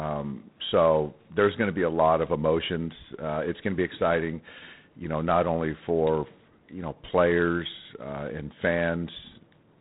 Um, so there's going to be a lot of emotions. Uh, it's going to be exciting, you know, not only for you know players uh, and fans.